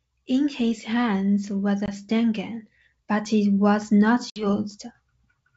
In his hands was a stun gun, but it was not used.